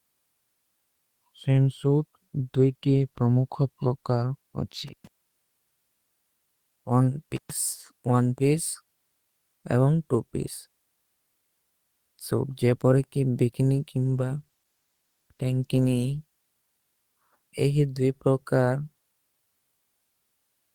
ସେଂଶୂଟ ଦୂଈ ଟୀ ପ୍ରମୁଖା ପ୍ରକାର ଅଚ୍ଛୀ ସେଂଶୂଟ ଦୂଈ ଟୀ ପ୍ରକାର। ଅଚ୍ଛୀ one piece two piece bikini କିମ୍ବା ଏହି ଦୁଈ ପ୍ରକାର।